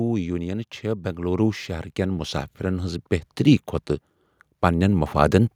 یونینہٕ چھےٚ بنگلورو شہرٕ کین مسافرن ہنٛز بہتری کھۄتہٕ پننین مفادن